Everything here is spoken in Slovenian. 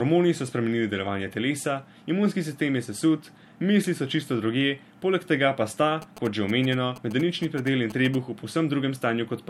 Hormoni so spremenili delovanje telesa, imunski sistem je sesut, misli so čisto drugje, poleg tega pa sta, kot že omenjeno, medenični predel in trebuh v povsem drugem stanju kot